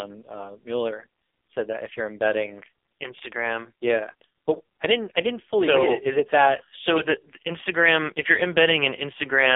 John uh, Mueller said that if you're embedding Instagram, yeah. But I didn't. I didn't fully so, read it. Is it that? So be- the, the, Instagram. If you're embedding an Instagram